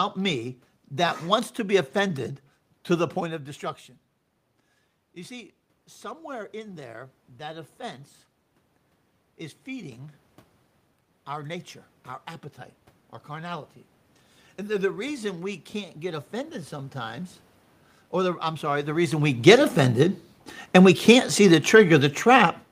me that wants to be offended to the point of destruction. You see, somewhere in there, that offense is feeding our nature, our appetite, our carnality. And the, the reason we can't get offended sometimes, or the, I'm sorry, the reason we get offended and we can't see the trigger, the trap,